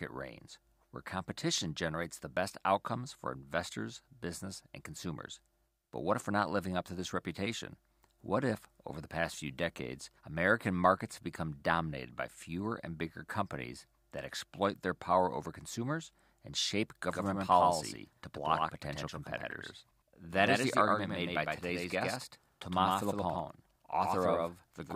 reigns where competition generates the best outcomes for investors, business, and consumers. But what if we're not living up to this reputation? What if, over the past few decades, American markets have become dominated by fewer and bigger companies that exploit their power over consumers and shape government policy to block potential competitors? That is the argument made by today's guest, Thomas Philippon, author of The